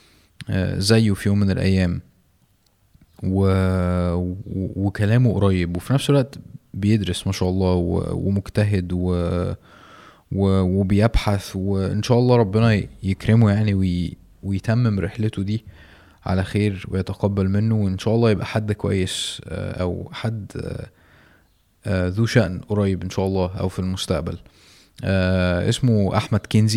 آه، زيه في يوم من الايام و... وكلامه قريب وفي نفس الوقت بيدرس ما شاء الله و... ومجتهد و... و... وبيبحث وان شاء الله ربنا يكرمه يعني وي... ويتمم رحلته دي على خير ويتقبل منه وان شاء الله يبقى حد كويس آه، او حد آه، ذو شأن قريب إن شاء الله أو في المستقبل آه، اسمه أحمد كنزي